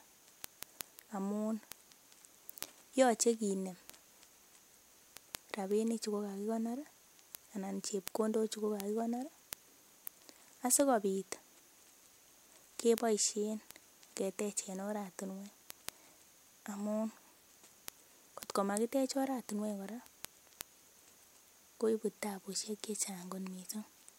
amun yoche kinem rabinichu kogakikonor asikobit keboisien ketechen oratinwek amun kotko magitech oratinwek kora koibu tabusiek che chang kot mising